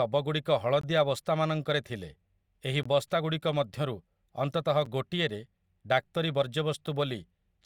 ଶବଗୁଡ଼ିକ ହଳଦିଆ ବସ୍ତାମାନଙ୍କରେ ଥିଲେ, ଏହି ବସ୍ତା ଗୁଡ଼ିକ ମଧ୍ୟରୁ ଅନ୍ତତଃ ଗୋଟିଏରେ 'ଡାକ୍ତରୀ ବର୍ଜ୍ୟବସ୍ତୁ' ବୋଲି